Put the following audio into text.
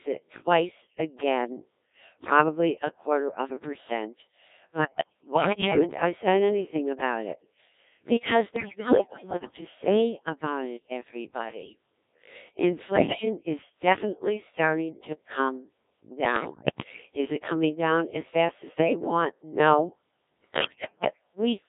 it twice again, probably a quarter of a percent. But why haven't I said anything about it? Because there's not a lot to say about it, everybody. Inflation is definitely starting to come down. Is it coming down as fast as they want? No. But we've